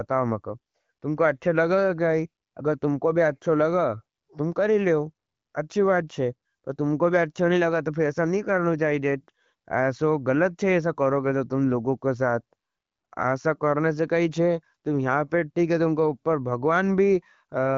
बताओ मकर, तुमको अच्छे लगगा क्या हज। अगर तुमको भी अच्छो लगगा, तुम कर नहीं करना चाहिए। अच्छो गलत चाहिए, तुम लोगों के साथ अच्छा करना चाहिए। तुम यहां पर ठीक हज। तुमको उपर भगवान भी